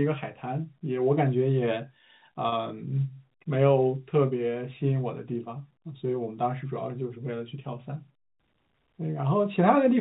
一个海滩，也我感觉也嗯、没有特别吸引我的地方，所以我们当时主要就是为了去跳伞。嗯，然后其他的地